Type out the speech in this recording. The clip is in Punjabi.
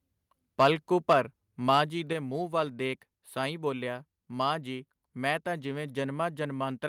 ਪਲ ਕੁ ਭਰ ਮਾਂ ਜੀ ਦੇ ਮੂੰਹ ਵੱਲ ਦੇਖ ਸਾਈਂ ਬੋਲਿਆ, ਮਾਂ ਜੀ, ਮੈਂ ਤਾਂ ਜਿਵੇਂ ਜਨਮਾਂ ਜਨਮਾਂਤਰਾਂ